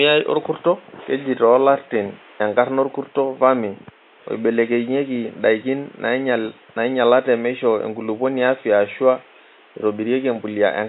orkurto (keji too lartin enkarna orkurto,'vermi') oibelekeyieki ndaikin nainyialate meishoo enkulupuoni afia ashua eitobirieki empulia